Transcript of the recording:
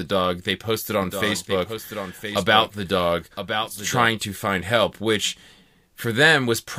dog, they posted on Facebook about the dog trying to find help, which for them was